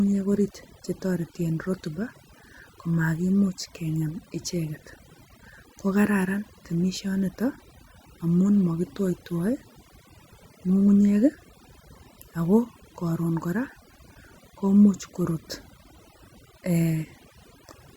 ngungunyek orit che toreti en rutuba komakimuch kengem icheket, ko kararan temisionito amun makitwoitwoi ngugunyek ii ako karon kora komuch korut um